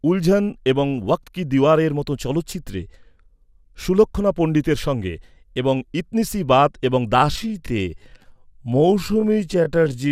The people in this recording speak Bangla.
উলঝন' এবং 'ওয়াক্ত কি দিওয়ার'এর মতো চলচ্চিত্রে সুলক্ষণা পণ্ডিতের সঙ্গে এবং 'ইতনি সি বাত' এবং 'দাসী'তে মৌসুমী চ্যাটার্জীর